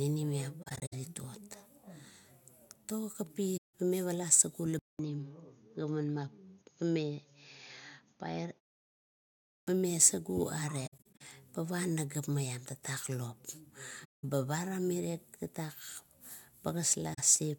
ninimap gare ritot. Togagapi mame pala sagu la binim gapeme pai, paire sugu maiam tatak lop, eba param mire, paslasip